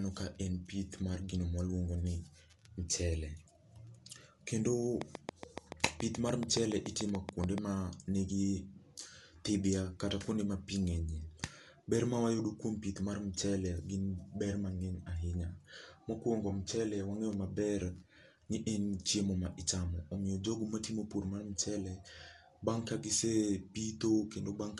ka en pith mar gino mwaluongo ni mchele. Kendo, pith mar mchele itimo kwonde ma nigi thidhya kata kwonde ma pii ng'enyie. Ber ma wayudo kuom pith mar mchele gin ber mang'eny ahinya. Mokwongo mchele wang'eyo maber, ni en chiemo ma ichamo. Omiyo jogo matimo pur mar mchele, bang' ka gise pitho kendo bang' ka